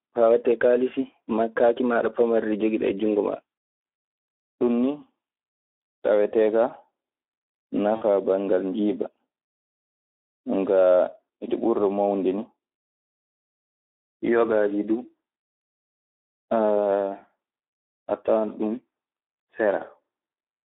maa a wattii hen kaalisi, ma kaaki ma pamari ɗi joggi ɗaa e junngo maa. Ɗun nii tawetee kaa nafaa banngal njiiba. jonkaa iɗi ɓurda mawnude nii. Yogaaji du a tawan ɗun sera.